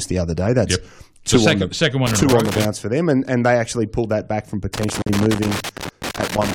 the other day. That's yep. on, the, second one two row, on the bounce for them. And, and they actually pulled that back from potentially moving – at